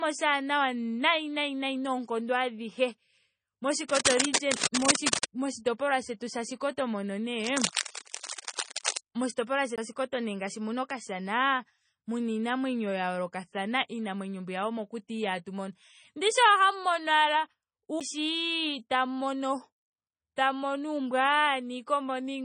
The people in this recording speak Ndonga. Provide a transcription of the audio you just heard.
oshaanawa nayi nayi nayi noonkondo adhihe. Moshikoto region. mo- moshi moshitopolwa shetu sha oshikoto mono nee. moshitopolwa shetu oshikoto ngaashi muna okashana. muna iinamwenyo ya yoolokathana. iinamwenyo mbiya yomokuti ihaatu mono. Ndishi ohamu mono ashike uumbishi. tamu mono tamu mono uumbwa. niikombo niingulu.